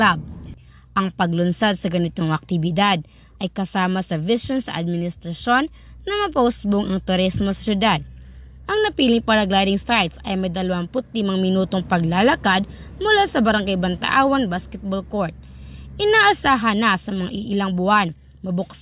Club. Ang paglunsad sa ganitong aktibidad ay kasama sa vision sa administrasyon na mapausbong ang turismo sa syudad. Ang napiling paragliding sites ay may 25 minutong paglalakad mula sa Barangay Bantaawan Basketball Court. Inaasahan na sa mga ilang buwan mabuksan